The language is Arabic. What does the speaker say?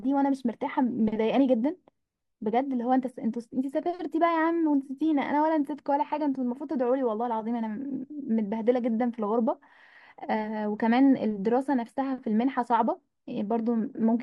دي وانا مش مرتاحه مضايقاني جدا بجد اللي هو انت انتوا انت سافرتي بقى يا عم ونسيتينا انا ولا نسيتكم ولا حاجه انتوا المفروض تدعوا لي والله العظيم انا م- متبهدله جدا في الغربه آه وكمان الدراسه نفسها في المنحه صعبه يعني برضو ممكن